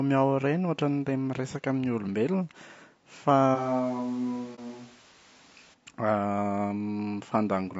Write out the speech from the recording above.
miao ireny ohatra an’ilay miresaka amin’ny olombelona fa mifandangolango